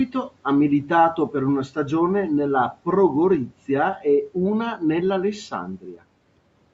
seguito ha militato per una stagione nella Pro Gorizia e una nell'Alessandria.